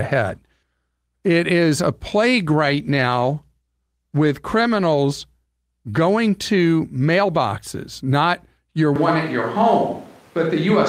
ahead. It is a plague right now with criminals going to mailboxes, not your one at your home but the U.S. Postal